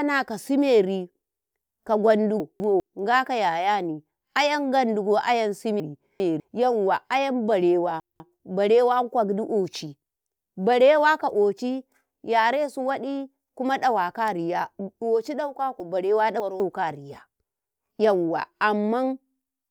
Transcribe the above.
kana ka siimeri ka gwandugo Ng aka yayani, aiyan-gwondugo aiyan siimeri, yauwa aiyan berewa, barewa kwaa gigdi ƙoci barawa ka ƙoci yaresu wadii, kuma dawaka a riya ƙoci ɗauka a kwaro, barewa ɗauka a riya, yauwa amman,